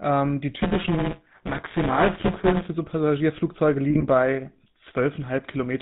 Ähm, die typischen Maximalflughöhen für so Passagierflugzeuge liegen bei 12,5 Kilometer